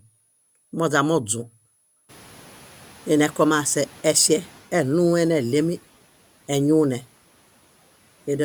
moźamoźũ, enekomase eŝe eɭũue neɭiemi eñuune.